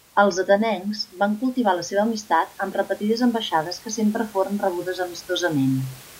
Els atenencs van cultivar la seva amistat amb repetides ambaixades que sempre foren rebudes amistosament.